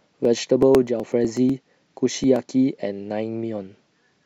Vegetable Jalfrezi Kushiyaki and Naengmyeon